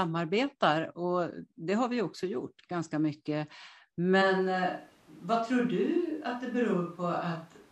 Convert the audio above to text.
samarbetar och det har vi också gjort ganska mycket. Men eh, vad tror du att det beror på att